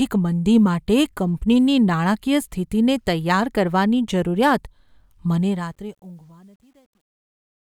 મંદી માટે મારી કંપનીની નાણાકીય સ્થિતિને તૈયાર કરવાની જરૂરિયાત મને રાત્રે ઊંઘવા નથી દેતી.